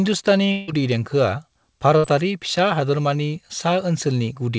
हिंदुस्तानी गुदि देंखोआ भारतारि फिसा हादोरमानि सा-ओनसोलनि गुदि